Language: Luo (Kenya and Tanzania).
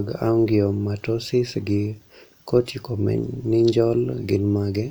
Angiomatosis gi corticomeningeal gin mage?